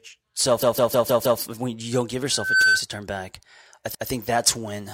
yourself when you don't give yourself a choice to turn back i think that's when